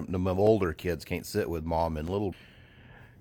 the, the, older kids can't sit with mom and little